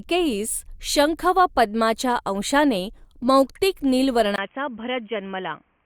कैकेयीस शंख व पद्माच्या अंशाने मौक्तिक नील वर्णाचा भरत जन्मला.